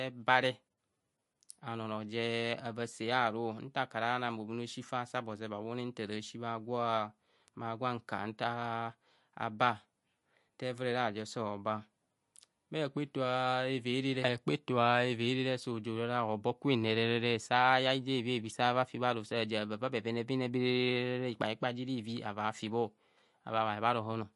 ba re anono je ava seo ru nta kara nang bhoven aoshi fa saa bho zep awune nta ra shi bha gwo anka nta ba nta ewurere ajo sọạ ba, bha hekpeto erere re hekpeto evere rei so zo rara hobo kwen re re re, sa yai je evieri saa va fi bho anu sa va vava bhevene vene bha re ikpaikpa ji re ivvii avaa fi bho ava bae bha rohon.